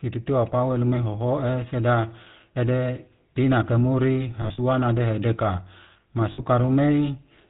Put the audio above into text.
sititiwa apawe lumei hohoe seda ede tina kemuri hasuanadeh deka masuka rumei